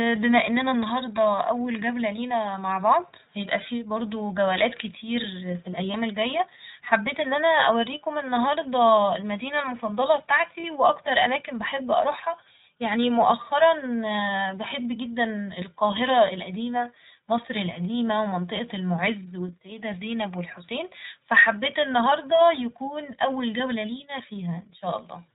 بما اننا النهاردة أول جولة لينا مع بعض هيبقى في برضه جولات كتير في الأيام الجاية ، حبيت إن أنا أوريكم النهاردة المدينة المفضلة بتاعتي وأكتر أماكن بحب أروحها يعني مؤخرا بحب جدا القاهرة القديمة مصر القديمة ومنطقة المعز والسيدة زينب والحسين فحبيت النهاردة يكون أول جولة لينا فيها إن شاء الله